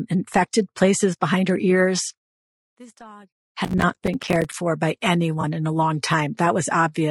infected places behind her ears. This dog had not been cared for by anyone in a long time. That was obvious.